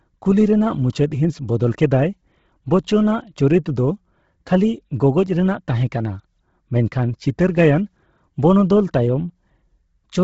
'ᱠᱩᱞᱤ'ᱼᱨᱮᱱᱟᱜ ᱢᱩᱪᱟᱹᱫ ᱦᱤᱸᱥ ᱵᱚᱫᱚᱞ ᱠᱮᱫᱟᱭ, ᱵᱚᱪᱪᱚᱱᱟᱜ ᱪᱚᱨᱤᱛ ᱫᱚ ᱠᱷᱟᱹᱞᱤ ᱜᱚᱜᱚᱡ ᱨᱮᱱᱟᱜ ᱛᱟᱦᱮᱸ ᱠᱟᱱᱟ ᱢᱮᱱᱠᱷᱟᱱ ᱪᱤᱛᱟᱹᱨ ᱜᱟᱭᱟᱱ ᱵᱚᱱᱚᱫᱚᱞ ᱛᱟᱭᱚᱢ